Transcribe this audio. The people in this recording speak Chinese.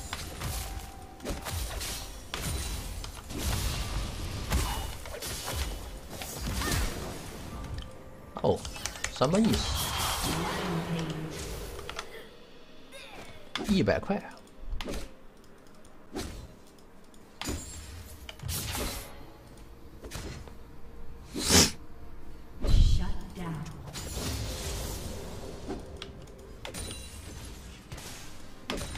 哦，什么意思？一百块。